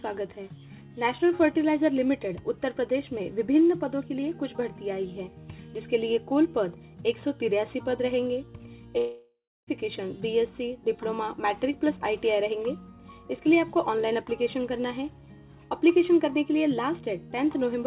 स्वागत है national fertilizer limited Uttar Pradesh में विभिन्न पदों के लिए कुछ भर्ती आई है जिसके लिए कुल पद एक पद रहेंगे qualification BSc diploma matric plus ITI रहेंगे इसके लिए आपको ऑनलाइन अप्लीकेशन करना है अप्लीकेशन करने के लिए लास्ट डेट टेंथ नवंबर